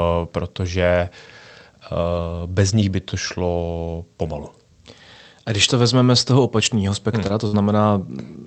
eh, protože uh, bez nich by to šlo pomalu. A když to vezmeme z toho opačného spektra, hmm. to znamená,